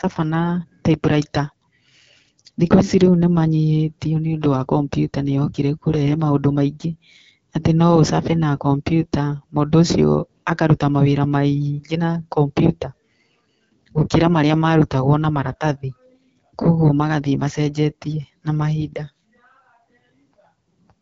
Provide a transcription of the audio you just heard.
na taipuraita, thikũ ici nĩmanyihĩtio nĩũndũ wa kompiuta nĩyokire kũrehe maũndũ maingĩ atĩ noũcabe na kompiuta, mũndũ ũcio akarũta mawĩra maingĩ na kompiuta gũkĩra marĩa marũtagwo na maratathi. Kogũo magathiĩ macenjetie na mahinda.